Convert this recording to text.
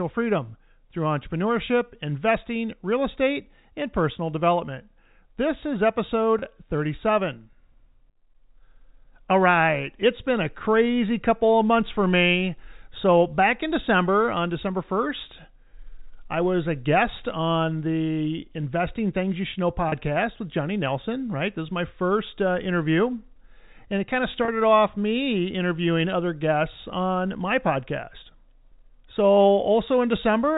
freedom through entrepreneurship, investing, real estate, and personal development. This is episode 37. All right, it's been a crazy couple of months for me. So, back in December, on December 1st, I was a guest on the Investing Things You Should Know podcast with Johnny Nelson, right? This is my first uh, interview. And it kind of started off me interviewing other guests on my podcast. So, also in December,